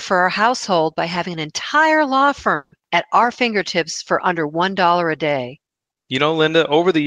for our household by having an entire law firm at our fingertips for under $1 a day. You know, Linda, over the